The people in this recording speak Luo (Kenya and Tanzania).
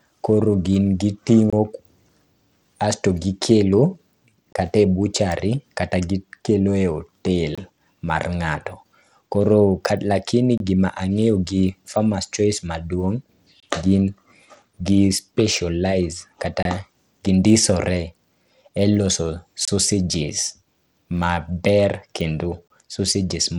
koro gin giting'o asto gikelo kata e butchery kata gikelo e otel mar ng'ato. Lakini gima ang'eyo gi Farme'rs Choice maduong' gin gi specialize kata gindisore e loso sausages maber kendo sausages